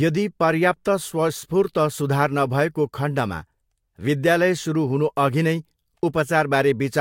यदि पर्याप्त स्वस्फूर्त सुधार नभएको खण्डमा विद्यालय सुरु हुनुअघि नै उपचारबारे विचार